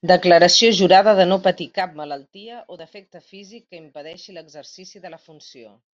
Declaració jurada de no patir cap malaltia o defecte físic que impedeixi l'exercici de la funció.